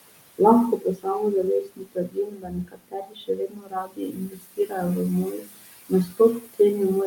Lahko pa samozavestno trdim, da nekateri še vedno radi investirajo v moj nastop, cenijo moje